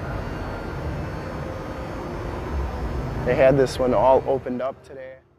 They had this one all opened up today